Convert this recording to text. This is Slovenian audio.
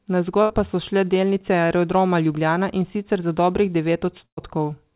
Navzgor pa so šle delnice Aerodroma Ljubljana, in sicer za dobrih devet odstotkov.